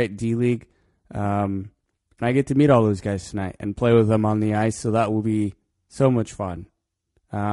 D League. Um, and I get to meet all those guys tonight and play with them on the ice. So that will be so much fun.